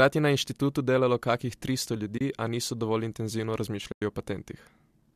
je na inštitutu delalo kakih tristo ljudi, a niso dovolj intenzivno razmišljali o patentih.